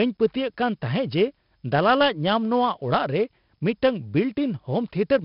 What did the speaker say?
ᱵᱟᱹᱧ ᱯᱟᱹᱛᱭᱟᱹᱜ ᱠᱟᱱ ᱛᱟᱦᱮᱸᱫ ᱡᱮ ᱫᱟᱞᱟᱞᱼᱟᱜ ᱧᱟᱢ ᱱᱚᱶᱟ ᱚᱲᱟᱜ ᱨᱮ ᱢᱤᱫᱴᱟᱝ ᱵᱤᱞᱴᱼᱤᱱ ᱦᱳᱢ ᱛᱷᱤᱭᱮᱴᱟᱨ